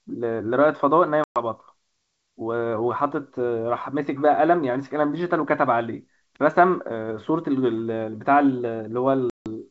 ل- لرائد فضاء نايم بطن و- وحاطط آه، راح ماسك بقى قلم يعني مسك قلم ديجيتال وكتب عليه رسم آه، صورة ال- ال- البتاع ال- اللي هو ال-